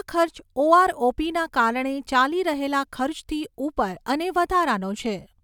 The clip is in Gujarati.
ખર્ચ ઓઆરઓપીના કારણે ચાલી રહેલા ખર્ચથી ઉપર અને વધારાનો છે.